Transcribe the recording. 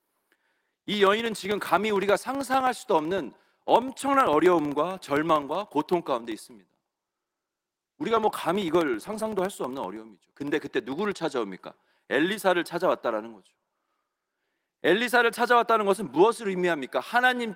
이 여인은 지금 감히 우리가 상상할 수도 없는 엄청난 어려움과 절망과 고통 가운데 있습니다. 우리가 뭐 감히 이걸 상상도 할 수 없는 어려움이죠. 근데 그때 누구를 찾아옵니까? 엘리사를 찾아왔다라는 거죠. 엘리사를 찾아왔다는 것은 무엇을 의미합니까? 하나님께